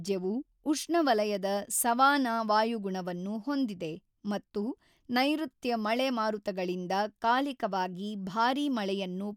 ರಾಜ್ಯವು ಉಷ್ಣವಲಯದ ಸವಾನಾ ವಾಯುಗುಣವನ್ನು ಹೊಂದಿದೆ ಮತ್ತು ನೈಋತ್ಯ ಮಳೆ ಮಾರುತಗಳಿಂದ ಕಾಲಿಕವಾಗಿ ಭಾರೀ ಮಳೆಯನ್ನು